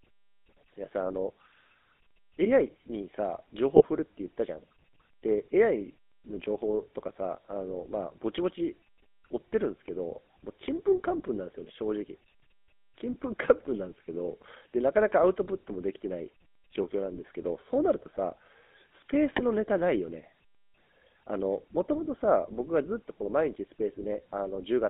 いやさ、あの、AI にさ、情報振るって言ったじゃん。で、AI の情報とかさ、あの、まあ、ぼちぼち追ってるんですけど、もうちんぷんかんぷんなんですよね、正直。ちんぷんかんぷんなんですけど、で、なかなかアウトプットもできてない状況なんですけど、そうなるとさ、スペースのネタないよね。あの、もともとさ、僕がずっとこの毎日スペースね、あの、10月